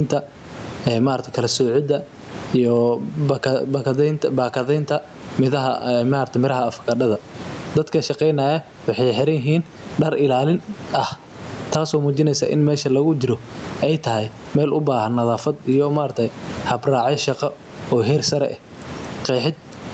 ee ma aragte kalaaocida iyo bakadenta miraha afakadadha dadka shaqeynaya waxee xiran yihin dar ilalin ah tas oo mujineysa in mesha lagu jira etahay meel ubahan nadhafaad iyo habrac shaqo oo her saro eh qeexid